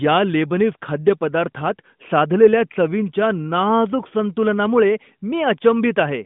या लेबनीज खाद्यपदार्थात साधलेल्या चवींच्या नाजूक संतुलनामुळे मी अचंबित आहे.